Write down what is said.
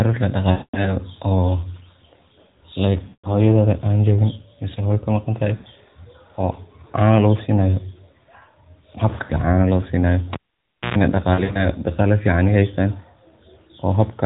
ari ladhaqaleynayo oo like hooyadeda an joogin mise hooyo kamaqantahay oo caano lugu sinaayo, habkale caano loo sinayo, lana dhaqaleynayo, dhaqala fican ay haystaan oo habka